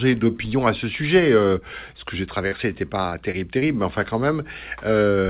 d'opinion à ce sujet. Euh, ce que j'ai traversé n'était pas terrible, terrible, mais enfin, quand même. Euh,